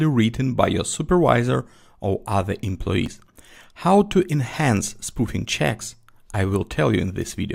written by your supervisor or other employees. How to enhance spoofing checks, I will tell you in this video.